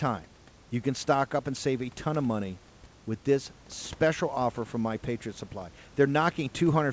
time, you can stock up and save a ton of money with this special offer from My Patriot Supply. They're knocking 250